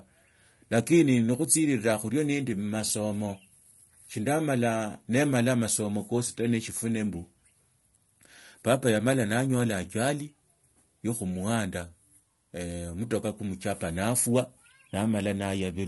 lakini nikhutsiriraa khulia nindi mumasoma shindamala nemala amasomo kosi ta neshifuna mbu papa yamala naanyola ajali yokhumuhanda mutaka kumuchapa naarwa naamala nayabilwa